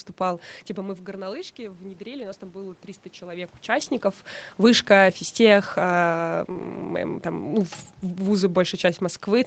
выступал. Типа мы в Горнолыжке внедрили, у нас там было 300 человек участников, Вышка, Фистех, а, э, эм, там, ну, вузы большая часть Москвы,